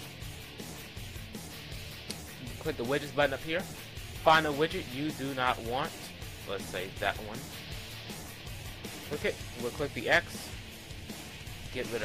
click the widgets button up here. Find a widget you do not want. Let's say that one. Click it. We'll click the X. Get rid